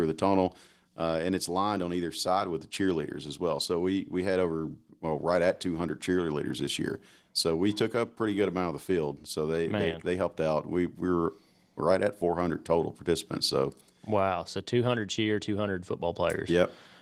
the tunnel, uh, and it's lined on either side with the cheerleaders as well. So we we had over well right at 200 cheerleaders this year. So we took up pretty good amount of the field. So they they, they, helped out. We we were right at 400 total participants. So wow, so 200 cheer, 200 football players. Yep.